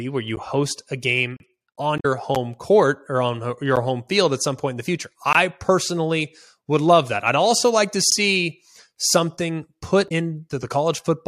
where you host a game on your home court or on your home field at some point in the future. I personally would love that. I'd also like to see something put into the college football